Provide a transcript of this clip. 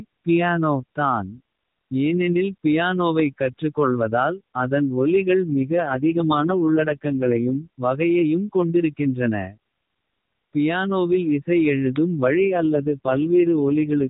தான். ஏனெனில் பியானோவை கற்றுக்கொள்வதால். அதன் ஒலிகள் மிக அதிகமான உள்ளடக்கங்களையும். வகையையும் கொண்டிருக்கின்றன. பியானோவில் இசை எழுதும் வழி அல்லது பல்வேறு. ஒலிகளுக்கு